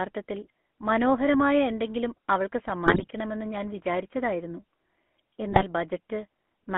യഥാർത്ഥത്തിൽ മനോഹരമായ എന്തെങ്കിലും അവൾക്ക് സമ്മാനിക്കണമെന്നു ഞാൻ വിചാരിച്ചതായിരുന്നു . എന്നാൽ ബജറ്റ്